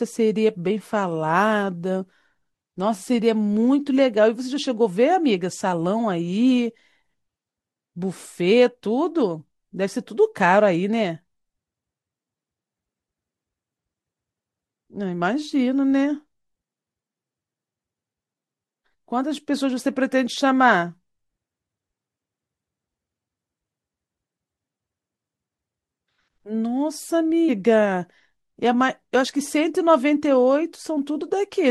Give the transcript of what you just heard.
seria bem falada. Nossa, seria muito legal. E você já chegou a ver, amiga? Salão aí, buffet, tudo? Deve ser tudo caro aí, né? Não imagino, né? Quantas pessoas você pretende chamar? Nossa, amiga. É ma- Eu acho que cento e e noventa e oito são tudo daqui,